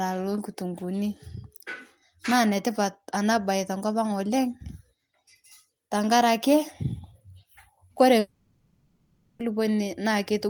loo nkitunguuni naa enetipata ena bae tenkop ang oleng tenkaraki ore enkulukuoni naa kitubulu